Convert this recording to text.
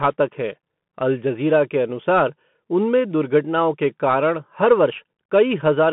घातक हैं, Al Jazeera के अनुसार, उनमें दुर्घटनाओं के कारण हर वर्ष कई हज़ार